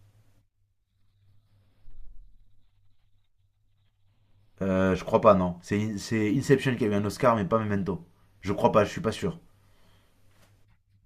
Euh, je crois pas, non. C'est In- c'est Inception qui a eu un Oscar, mais pas Memento. Je crois pas, je suis pas sûr.